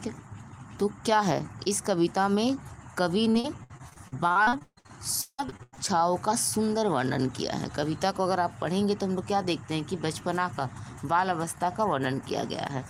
है तो क्या है इस कविता में कवि ने बाल सुलभ इच्छाओं का सुंदर वर्णन किया है कविता को अगर आप पढ़ेंगे तो हम लोग क्या देखते हैं कि बचपना का बाल अवस्था का वर्णन किया गया है